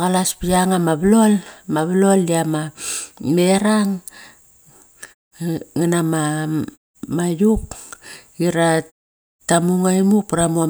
qalas pat kianga ma valol. Ma valol diam a erang, ngan nama yuk irat tumunga imuk para mu